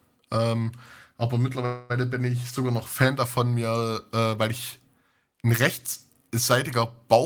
Ähm, aber mittlerweile bin ich sogar noch Fan davon, mir, äh, weil ich ein rechtsseitiger